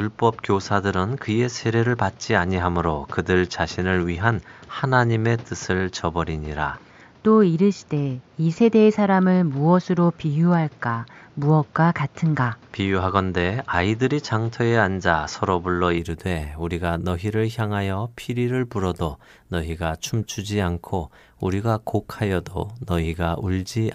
율법 교사들은 그의 세례를 받지 아니하므로 그들 자신을 위한 하나님의 뜻을 저버리니라 또 이르시되 이 세대의 사람을 무엇으로 비유할까 무엇과 같은가 비유하건대 아이들이 장터에 앉아 서로 불러 이르되 우리가 너희를 향하여 피리를 불어도 너희가 춤추지 않고 우리가 곡하여도 너희가 울지